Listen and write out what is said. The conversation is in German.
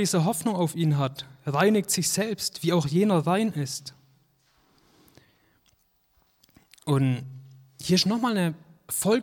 diese Hoffnung auf ihn hat, reinigt sich selbst, wie auch jener rein ist. Und hier ist nochmal eine Folge